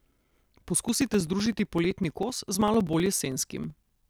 Poskusite združiti poletni kos z malo bolj jesenskim.